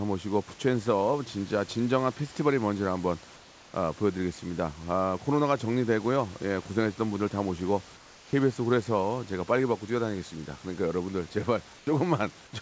모시고 부천서 진짜 진정한 페스티벌이 뭔지를 한번 아, 보여드리겠습니다. 아, 코로나가 정리되고요. 예, 고생했던 분들 다 모시고 KBS 홀에서 제가 빨리 받고 뛰어다니겠습니다. 그러니까 여러분들 제발 조금만